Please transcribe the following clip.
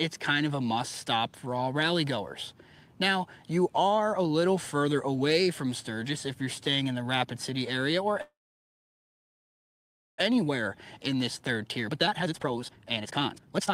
it's kind of a must stop for all rally goers. Now, you are a little further away from Sturgis if you're staying in the Rapid City area or anywhere in this third tier, but that has its pros and its cons. Let's talk